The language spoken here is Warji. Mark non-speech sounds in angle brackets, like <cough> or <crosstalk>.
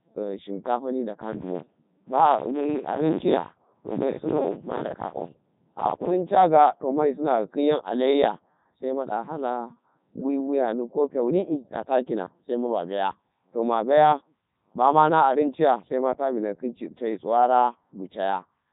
<hesitation> Shinkatani ndala nduway ba u`mi-a rigaya to mai sinau ma ndaka p'au aku tinca ga to mai sinau ghi-khm yan a layiza sai mada hala wi wuyani ko pyquni'i ta takına sai ma ta vinahyi <noise> to mayjaya ba ma na a rincija, sai ma ta vinahy, chiri ca cahyi tsuwara bu caya